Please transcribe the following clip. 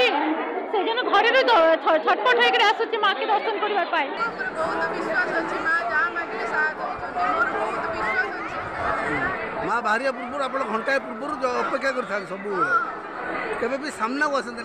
সেই জন্য ঘরের ছটপট হয়ে আসুছি মাকে দর্শন করবার পাই মা বাহারিয়া পূর্ব আপনার ঘণ্টায় পূর্ব অপেক্ষা করে থাকে সবুলে কেবে বি সামনাকু আসতে